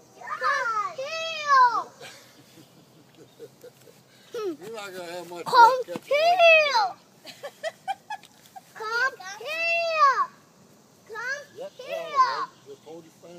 are not going to have much Come here!